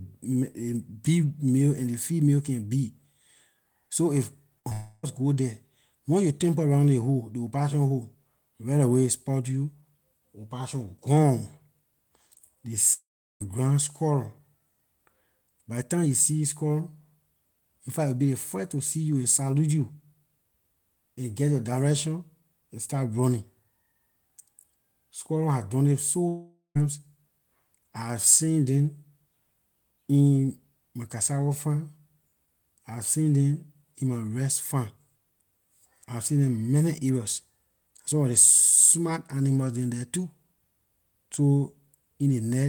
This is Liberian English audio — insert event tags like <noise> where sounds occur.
<hesitation> big male and ley female can be so if go there once you temper round ley hole ley opossum hole right away it spot you ley opossum gone ley same with ground squirrel by ley time you see squirrel infact it will be the first to see you it salute you it geh yor direction and start running squirrel have done it so times I have seen them in my cassava farm I have seen them in my rice farm I have seen them many areas some of ley smart animals dem there too so in ley night